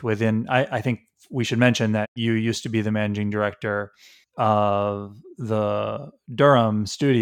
within I, I think we should mention that you used to be the managing director of the durham